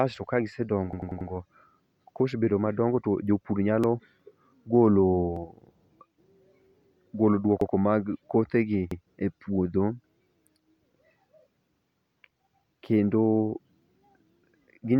kasto ka gisedongo kosbedo madongo to jopur nyalo golo golo duoko mag kothe gi e puodho kendo,